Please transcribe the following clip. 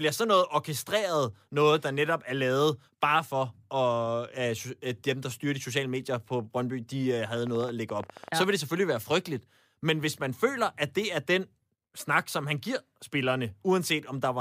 bliver sådan noget orkestreret, noget, der netop er lavet bare for, og, at dem, der styrer de sociale medier på Brøndby, de øh, havde noget at lægge op, ja. så vil det selvfølgelig være frygteligt. Men hvis man føler, at det er den snak, som han giver spillerne, uanset om der var